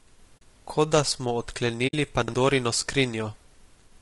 Kot da smo odklenili Pandorino skrinjo.